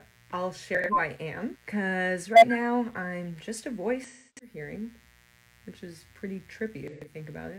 I'll share who I am because right now I'm just a voice that you're hearing, which is pretty trippy if you think about it.